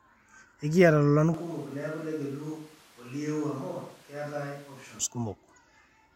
ekiyata lolan kumok neeku tegelu olieu amu keetae options kumok